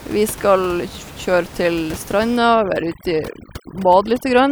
Vi skal kj kjøre til stranda, være uti bade lite grann.